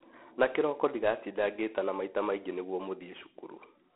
Na kĩroko ndigatinda ngitana maita maingĩ nĩguo mũthiĩ cukuru.